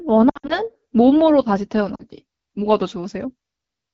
원하는 몸으로 다시 태어나기. 뭐가 더 좋으세요?